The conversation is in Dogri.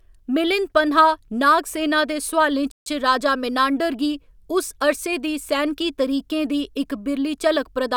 मिलिंद पनहा, नागसेना दे सोआलें च राजा मेनांडर गी उस अरसे दे सैनकी तरीकें दी इक बिरली झलक